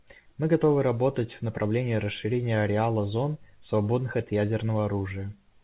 Мы готовы работать в направлении расширения ареала зон, свободных от ядерного оружия.